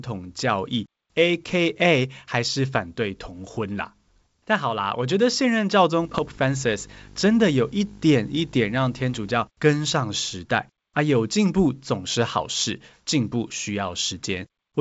统教义，A K A 还是反对同婚啦。但好啦，我觉得现任教宗 Pope Francis 真的有一点一点让天主教跟上时代啊，有进步总是好事，进步需要时间，我